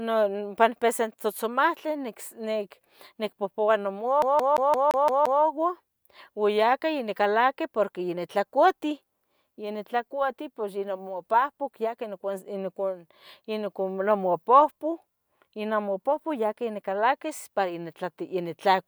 pan peya se tzotzomahti nicpohpoua nomouan uo yacah nicalaqui porque ya nitlacuatih, ya nitlacuatih pos yonimopahpoc, yonimomapohpou, yonomopohpou yaqui nicalaquis para ya nitlacuas.